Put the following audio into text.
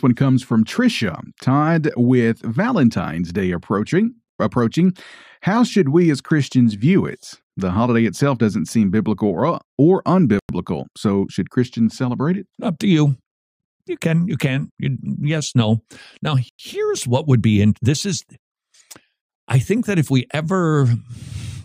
one comes from Trisha Todd with Valentine's Day approaching approaching. How should we as Christians view it? The holiday itself doesn't seem biblical or, or unbiblical. So should Christians celebrate it? Up to you. You can, you can. You, yes, no. Now here's what would be in this is I think that if we ever